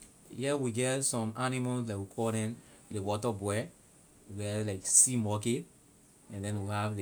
Here we get some animal that we call them ley water bird we get like sea monkey and then we have